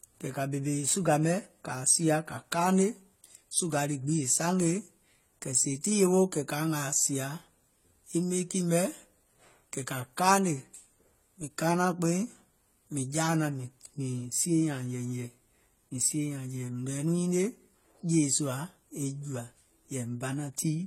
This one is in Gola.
kɛ̀ kȧ ɓèmè sùgà mɛ̀ kȧa sìà kà kaanè, sùgà lii gbiŋ è sangèe, kɛ̀ sèè tii yewoo kɛ̀ kȧa ngàà sìà e meekì mɛ̀, kɛ̀ kaanè, mìŋ kaanȧŋ kpeiŋ, mìŋ jaȧ naȧŋ mìŋ sie nyȧȧŋ nyɛ̀ɛ̀nyɛ̀ɛ̀, mìŋ sie nyȧȧŋ nyɛ̀ɛ̀nyɛ̀ɛ̀, mìŋ nɔ̀ŋ yɛi nɔŋ yinie, mìŋ nɔ̀ŋ yɛi nɔŋ yinie jèèsùȧ e jùȧ, yɛ̀ì mìŋ banȧŋ tiì